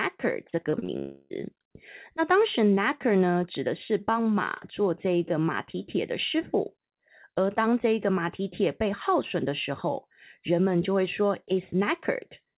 knacker 这个名词。那当时 knacker 呢，指的是帮马做这个马蹄铁的师傅。而当这个马蹄铁被耗损的时候，人们就会说 i s knackered，